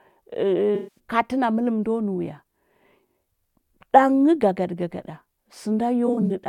əu katə na mələm ndo nəu ya?. Ɗang gagaɗə gagaɗa, sənda yo nəɗa